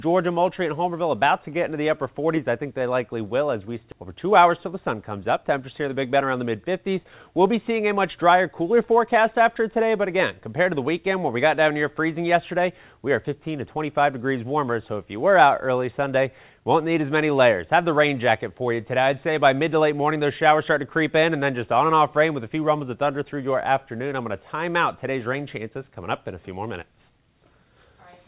Georgia, Moultrie, and Homerville, about to get into the upper 40s. I think they likely will as we still over two hours till the sun comes up. Temperatures here in the Big Bend around the mid 50s. We'll be seeing a much drier, cooler forecast after today, but again, compared to the weekend where we got down near freezing yesterday, we are 15 to 25 degrees warmer. So if you were out early Sunday, won't need as many layers. Have the rain jacket for you today. I'd say by mid to late morning, those showers start to creep in and then just on and off rain with a few rumbles of thunder through your afternoon. I'm going to time out today's rain chances coming up in a few more minutes.